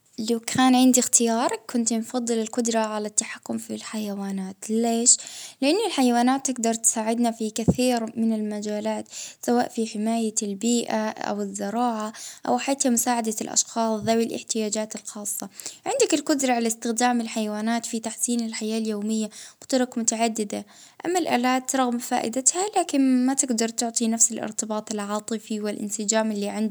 ا نفضل أن نتحكم في الحيوانات. ونخلق توازن بيئي، ونعيش اه في تناغم